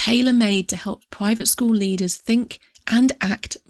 tailor made to help private school leaders think and act